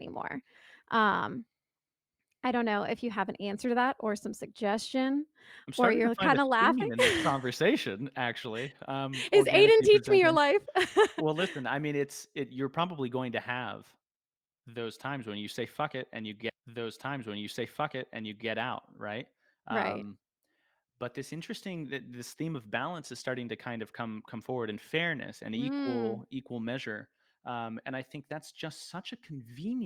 anymore um i don't know if you have an answer to that or some suggestion or you're kind of laughing in this conversation actually um is aiden teach me your life well listen i mean it's it you're probably going to have those times when you say fuck it and you get out right right um, but this interesting that this theme of balance is starting to kind of come come forward and fairness and equal mm. equal measure um, and I think that's just such a convenient